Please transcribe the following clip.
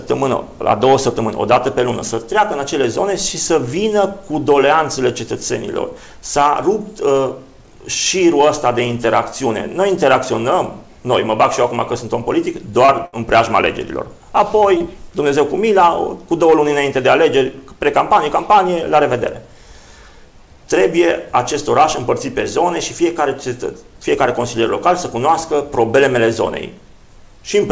săptămână, la două săptămâni, o dată pe lună, să treacă în acele zone și să vină cu doleanțele cetățenilor. S-a rupt uh, șirul ăsta de interacțiune. Noi interacționăm, noi, mă bag și eu acum că sunt om politic, doar în preajma alegerilor. Apoi, Dumnezeu cu mila, cu două luni înainte de alegeri, precampanie, campanie, la revedere. Trebuie acest oraș împărțit pe zone și fiecare, fiecare consilier local să cunoască problemele zonei și